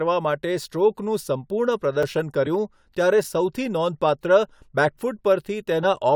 કરવા માટે સ્ટ્રોકનું સંપૂર્ણ પ્રદર્શન કર્યું, ત્યારે સૌથી નોંધપાત્ર બેકફૂટ પરથી તેના